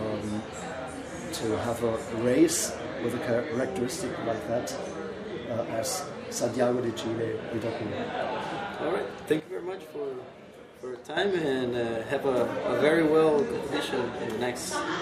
um, to have a race with a characteristic like that uh, as Santiago de Chile Vitacura. All right, thank you very much for for time and uh, have a, a, very well competition in the next